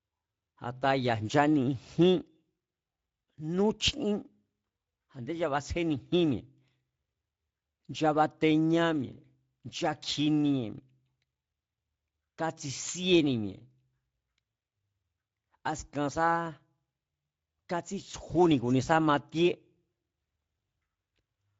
A̱ta ya̱ nchanijín, nú chín, a̱nde nchabatsjénijín mi̱e̱, nchabateñá mi̱e̱, nchakjinie mi̱e̱, kátsisíéni mi̱e̱, askan sa katsítsjúni mi̱e̱ ku̱ni sá matíé,